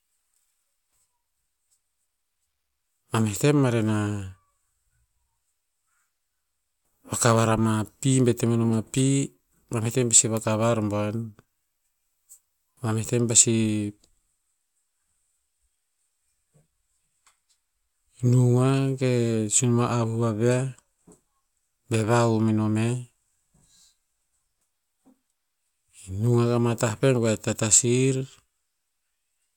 Mameh tem mare na, vakavar ama pi be temenom a pi. Mameh tem pasi vakavar buan. Mameh tem pasi, nung oah ke ka soni moa avuh vaviah, be vahuv menom yiah. Nung ka ma tah pe goe a tatasir.